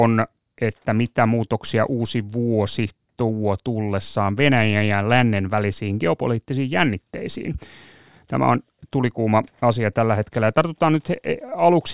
on että mitä muutoksia uusi vuosi tuo tullessaan Venäjän ja lännen välisiin geopoliittisiin jännitteisiin. Tämä on tulikuuma asia tällä hetkellä. Ja tartutaan nyt e, aluksi